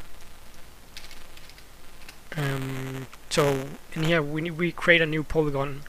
um, so in here we we create a new polygon